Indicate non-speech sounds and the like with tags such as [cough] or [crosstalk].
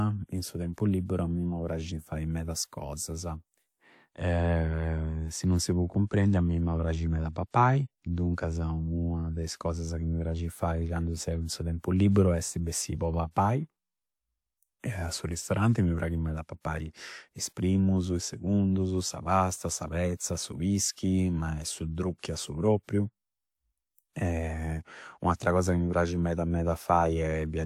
in su tempu liberu a mimma prascidi fai meda cosasa. Chi non si fu cumprendiu, a mimma prasci meda pappa. Duncasa ua de is cosasa chi mi prasci fai candu seu in su tempu liberu esti bessi po pappai a su ristoranti. Mi praghi meda a pappai is primusu, is segundusu, sa pasta, sa pezza, su pischi ma su drucchi a su propriu. [hesitation] U'attra cosa ca mi prasci meda meda fai è